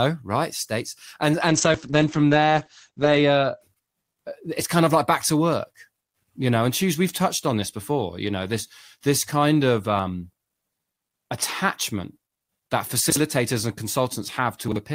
know, right states. And, and so then from there, they, uh, it's kind of like back to work, you know. And choose we've touched on this before, you know this this kind of um, attachment that facilitators and consultants have to